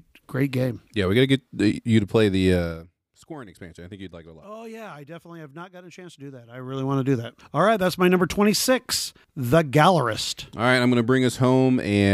great game. Yeah, we got to get the, you to play the uh, scoring expansion. I think you'd like it a lot. Oh, yeah. I definitely have not gotten a chance to do that. I really want to do that. All right. That's my number 26, The Gallerist. All right. I'm going to bring us home. And